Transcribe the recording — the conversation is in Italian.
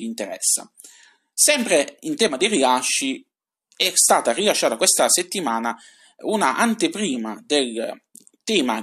interessa. Sempre in tema di rilasci, è stata rilasciata questa settimana una anteprima del tema